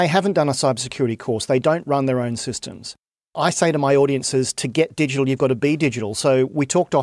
they haven't done a cybersecurity course. They don't run their own systems. I say to my audiences, to get digital, you've got to be digital. So we talked off